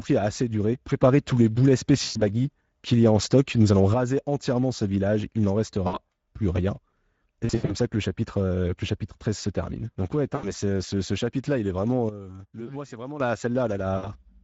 a assez duré. Préparez tous les boulets spéciaux Baggy qu'il y a en stock. Nous allons raser entièrement ce village. Il n'en restera plus rien. Et c'est comme ça que le chapitre, euh, que le chapitre 13 se termine. Donc ouais, mais ce, chapitre-là, il est vraiment... Euh, le, Moi, c'est vraiment celle-là,